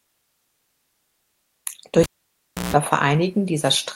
Durch oder Vereinigen dieser